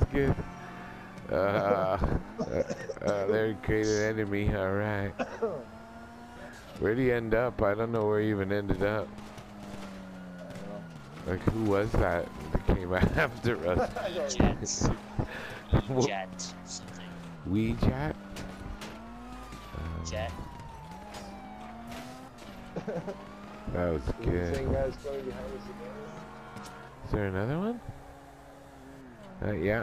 good. Uh, uh, uh there he created an enemy. All right. Where'd he end up? I don't know where he even ended up. Like, who was that? something right after us. Jets. Jet. We chat. Um, Jet. That was good. Is there another one? Uh, yeah,